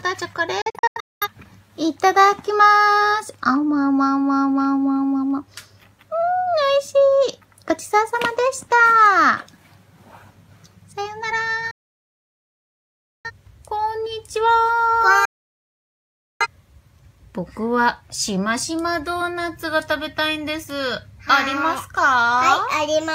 だ、チョコレートだいただきますあまあまあまあまあまあまあまうんおいしいごちそうさまでしたさよならこんにちはこ僕はしましまドーナツが食べたいんですありますかはいありま